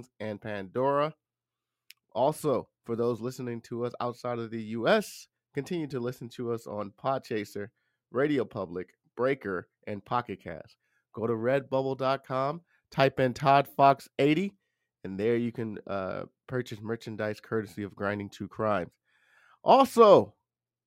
and Pandora. Also, for those listening to us outside of the US, continue to listen to us on Podchaser, Radio Public, Breaker, and Pocket Cast. Go to redbubble.com type in Todd Fox 80, and there you can uh, purchase merchandise courtesy of Grinding True Crimes. Also,